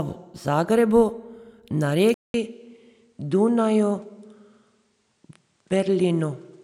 v Zagrebu, na Reki, Dunaju, v Berlinu.